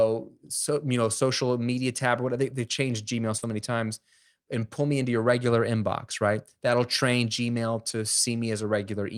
know, so you know, social media tab or whatever. They, they've changed Gmail so many times. And pull me into your regular inbox, right? That'll train Gmail to see me as a regular